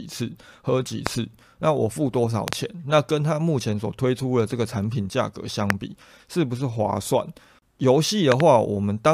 次、喝几次，那我付多少钱？那跟他目前所推出的这个产品价格相比，是不是划算？游戏的话，我们当